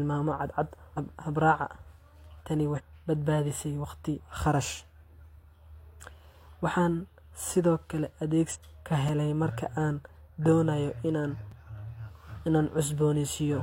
tilmaamo cadcad habraaca. Tani badbaadisay waqti kharash. Waxaan sidoo kale adeegsi ka helay marka aan doonayay inaan cusbooneysiiyo